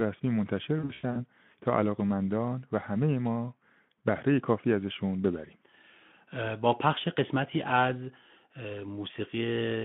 رسمی منتشر بشن تا علاقمندان و همه ما بهره کافی ازشون ببریم با پخش قسمتی از موسیقی